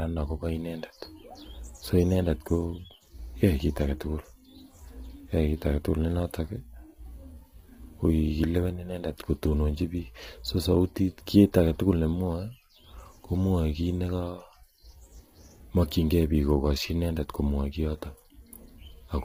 akobo inendet so inendet koyoe kit agetugul, yoe kit agetugul ne noton ii kokilewen inendet kotononchi biik, so sautik, kit agetugul nemwoe komwoe kit nemokyingen biik kokosyi inendet komwoi kiyoton ako